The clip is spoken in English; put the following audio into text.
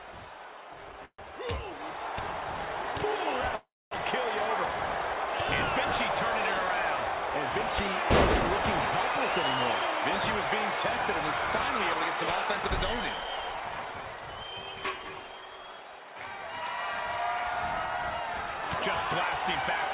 Ooh, that'll kill you over. And Vinci turning it around. And Vinci isn't looking helpless anymore. Vinci was being tested and was finally able to get some offense of his own in. just blasting back